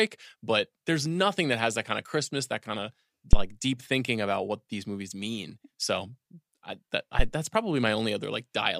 strike, but there's nothing that has that kind of Christmas, that kind of like deep thinking about what these movies mean. So mm-hmm. I, that, I, that's probably my only other like dialogue